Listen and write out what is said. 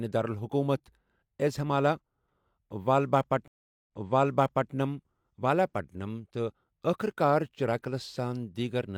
دارالحُکوٗمت ایٚزہِمالا، والبھاپٹنَم والاپٹنَم تہٕ ٲخٕر کار چِراکلس سان دیٖگر